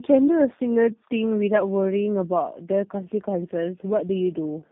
can do a single thing without worrying about the consequences what do you do